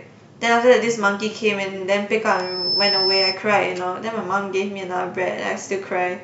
then after that this monkey came and then pick up and went away I cried and all then my mum gave me another bread and I still cry